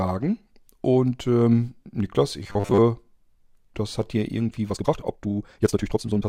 sagen. Und ähm, Niklas, ich hoffe, das hat dir irgendwie was gebracht. Ob du jetzt natürlich trotzdem so einen